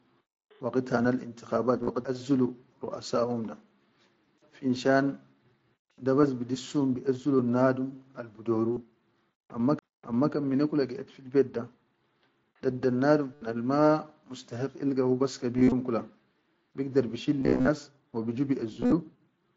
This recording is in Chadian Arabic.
waqit hanal inkiqabat waqit azzulu duʼasahum da finshan dabas bidisum biʼezulun nadum al bi dauru amma kan mina kula geʼet fil bet da dadda nadum al ma mustahab ilga hubas kabirum da bigdar bi shilleyi nas wa biju biʼezzulu